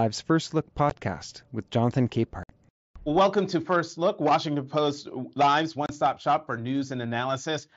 Live's First Look podcast with Jonathan Capehart. Welcome to First Look, Washington Post Live's one stop shop for news and analysis.